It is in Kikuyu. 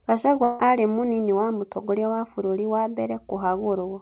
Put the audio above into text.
Gachagua aarĩ mũnini wa mũtongoria wa bũrũri wa mbere kũhagũrwo.